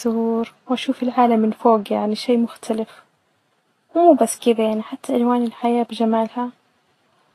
الزهور وأشوف العالم من فوج يعني شئ مختلف، إي بس كده حتي ألوان الحياة بجمالها